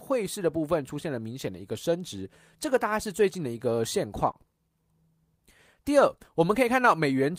汇市的部分出现了明显的一个升值，这个大概是最近的一个现况。第二，我们可以看到美元